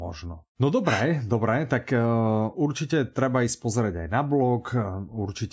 možno. No dobré, dobré, tak určitě eh, určite treba ísť pozrieť aj na blog, eh, určite